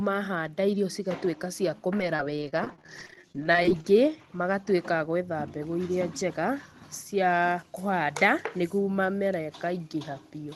mahanda irio cigatuĩka cia kũmera wega, na aingĩ mahatuĩka a gwetha mbegu iria njega cia kũhanda, niguo mamera ĩkaingĩha biu.